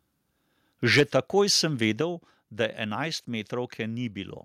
Že takoj sem vedel, da enajstmetrovke ni bilo.